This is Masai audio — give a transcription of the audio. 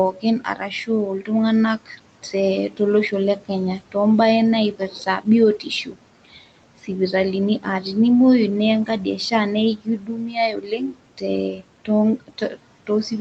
pooki tolosho le Kenya toombaa naipirta biotisho. Tenimuoyu niya enkadi e SHA nekihudumiai oleng' toosipitalini